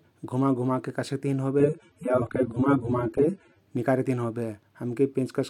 घुमा घुमाके कसेक तिहिन होबे या ओहके घुमा घुमाके निकारेक ताहिन होबे हमके पेंचकसके